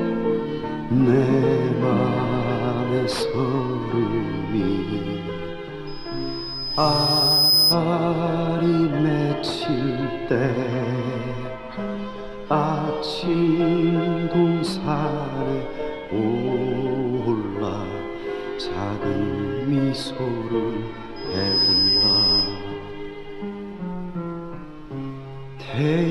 내 맘의 소름이 아라리 맺힐 때 아침 동산에 올라 작은 미소를 해운다